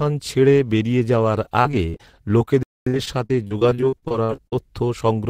ছেড়ে বেরিয়ে যাওয়ার আগে লোকেদের সাথে যোগাযোগ করার তথ্য সংগ্রহ